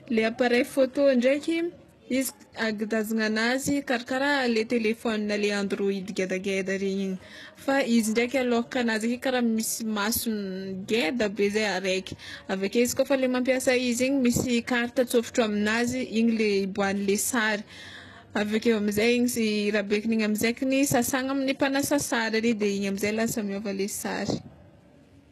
Le appareil photo ndraiky izy angedazana anazy karakara le telefôny le android ngendangeda regny, fa izy ndraiky alokan'azy ary kara misy masony ngedabe zay araiky aveke izy kôfa le mampiasa izy igny misy karta atsofitro aminazy igny le iboahanle sary aveke amizay igny sy rabekin'igny amizay sasana amin'ny mpanasa sary ary de igny amizay lasa miova le sary.